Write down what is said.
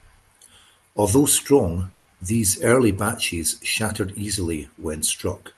Although strong, these early batches shattered easily when struck.